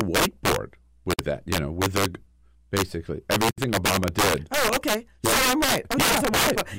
whiteboard with that, you know, with the basically everything Obama did. Oh, okay. Yeah. So I'm right. Okay, yeah, whiteboard, right.